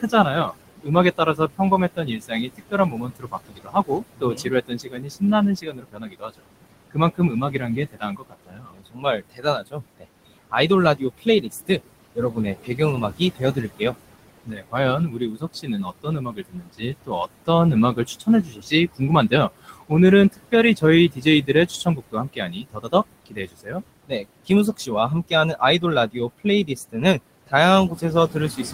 크잖아요. 음악에 따라서 평범했던 일상이 특별한 모먼트로 바뀌기도 하고 또 음. 지루했던 시간이 신나는 시간으로 변하기도 하죠. 그만큼 음악이란 게 대단한 것 같아요. 네, 정말 대단하죠. 네. 아이돌 라디오 플레이리스트 여러분의 배경 음악이 되어 드릴게요. 네, 과연 우리 우석 씨는 어떤 음악을 듣는지 또 어떤 음악을 추천해 주실지 궁금한데요. 오늘은 특별히 저희 DJ들의 추천곡도 함께하니 더더더 기대해 주세요. 네, 김우석 씨와 함께하는 아이돌 라디오 플레이리스트는 다양한 곳에서 들을 수